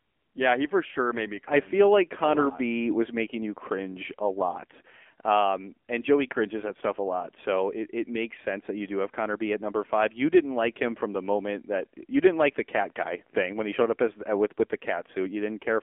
Yeah, he for sure made me. Cringe. I feel like Connor B was making you cringe a lot. Um, and Joey cringes at stuff a lot, so it, it makes sense that you do have Connor B at number five. You didn't like him from the moment that you didn't like the cat guy thing when he showed up as uh, with with the cat suit. You didn't care